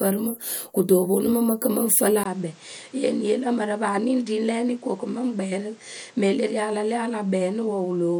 fǝrɨ mɨ. Kɨto wǝ ponu mɨ mɨ kɨ mǝ ŋ fǝǝlɨ akpɛɛ ŋyǝ eniye lǝ mǝrǝ paa ŋ́ nǝŋ ri ŋ lɛ ko kɨ mɨ ŋ́ kpɛɛ rǝ. Mǝŋ e le ri a la lɛ wǝ́ a la kpɛɛ ǝnɨ wǝ loo